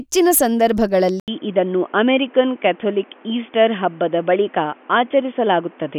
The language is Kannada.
ಹೆಚ್ಚಿನ ಸಂದರ್ಭಗಳಲ್ಲಿ ಇದನ್ನು ಅಮೆರಿಕನ್ ಕೆಥೊಲಿಕ್ ಈಸ್ಟರ್ ಹಬ್ಬದ ಬಳಿಕ ಆಚರಿಸಲಾಗುತ್ತದೆ